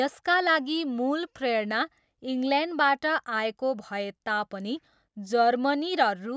यसका लागि मूल प्रेरणा इङ्ल्यान्डबाट आएको भएता पनि जर्मनी र